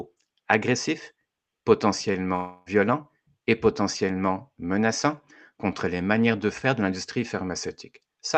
agressifs, potentiellement violents et potentiellement menaçants contre les manières de faire de l'industrie pharmaceutique. Ça,